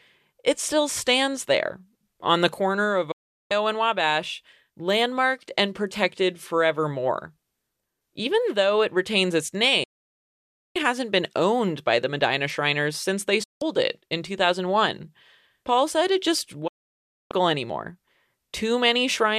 it still stands there on the corner of Ohio and Wabash, landmarked and protected forevermore. Even though it retains its name, hasn't been owned by the Medinah Shriners since they sold it in 2001. Paul said it just wasn't practical anymore. Too many Shriners